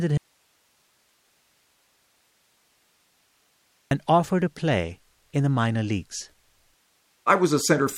an offer to play in the minor leagues. I was a center